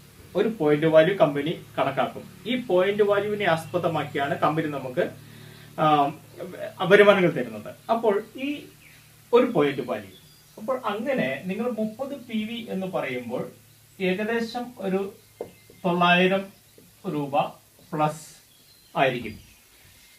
ഒരു point value company കണക്കാക്കും ഈ പോയിന്റ് വാല്യൂവിനെ ആസ്പദമാക്കിയാണ് കമ്പനി നമുക്ക് വരുമാനങ്ങൾ തരുന്നത് അപ്പോൾ ഈ ഒരു പോയിന്റ് വാല്യൂ അപ്പോൾ അങ്ങനെ നിങ്ങൾ മുപ്പത് പി വി എന്ന് പറയുമ്പോൾ ഏകദേശം ഒരു തൊള്ളായിരം രൂപ പ്ലസ് ആയിരിക്കും